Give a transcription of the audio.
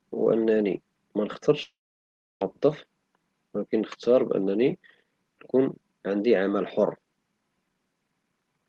هو انني منختارش موضف غادي نختار انني عندي عمل حر